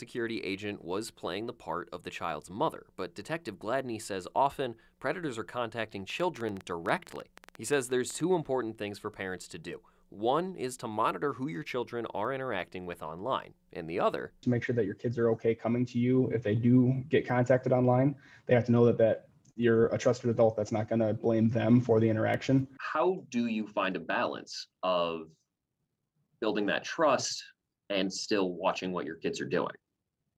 Security agent was playing the part of the child's mother, but Detective Gladney says often predators are contacting children directly. He says there's two important things for parents to do. One is to monitor who your children are interacting with online, and the other to make sure that your kids are okay coming to you. If they do get contacted online, they have to know that that you're a trusted adult that's not going to blame them for the interaction. How do you find a balance of building that trust and still watching what your kids are doing.